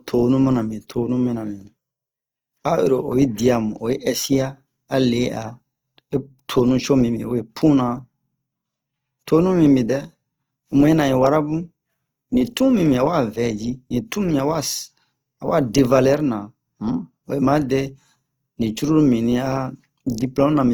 tonu mina min tonu mina min a o yiro oyi diya mu oyi ɛsia ale'a tonu co mimin u'e punna tonu mimin dɛ muyɛna un wara bun ni tun mimin awa vɛ ji ni tun min awa awa de valeur na um obe ma dɛ nin curulu mimin a diplôme na min